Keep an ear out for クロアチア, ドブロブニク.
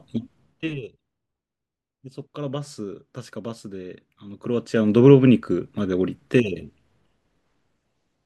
行って、で、そこからバス、確かバスで、あの、クロアチアのドブロブニクまで降りて、